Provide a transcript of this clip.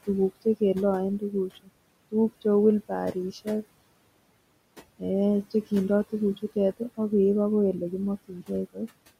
tuguk che keloen tuguchu. Tuguk cheu wilbarishek, che kindo tuguchutet ak keib agoi ele kimokinge.